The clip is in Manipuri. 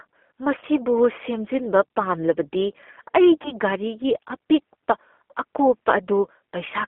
ꯃꯁꯤꯕꯨ ꯁꯦꯝꯖꯤꯟꯕ ꯄꯥꯝꯂꯕꯗꯤ ꯑꯩꯒꯤ ꯒꯥꯔꯤꯒꯤ ꯑꯄꯤꯛꯄ ꯑꯀꯣꯞꯄ ꯑꯗꯨ ꯄꯩꯁꯥ